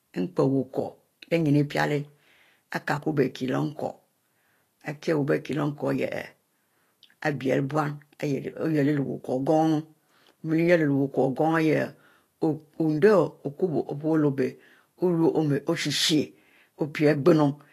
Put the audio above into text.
Enpie bie creh leh ennu pieleh ari kieh biekiluk ikie wubiekilunku ari bie bie core gonn oru omiel shie-shieh opie ighienu